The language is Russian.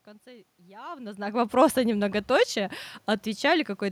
конце явно знак вопроса немноготочие, отвечали какой-то